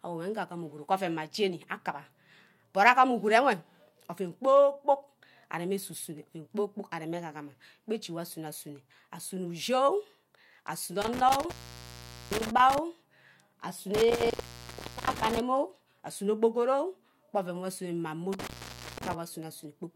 awo mme nde agam uguru ke ouen mma jeny akeba but agam uguruwe ouen kpor kpork arema esuno ouen kpor kpork aremo esuno ouen kpor kpork arem mme agim ma kpe ichi wor asuno asuno asuno ushi ooh asuno ooh asonuuu keneme oh asuno kpor koro mbai ouen wor asun mma motor ouen wor asuno asuno